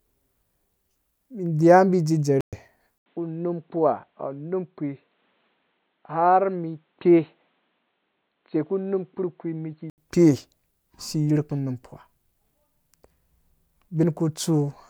me daiwa bi dzidzarhe num kpuwa a wu num kpei har me kpea tsiku num kpurhu mum kpea isi yurhu ku num kpuwa ubinku tsu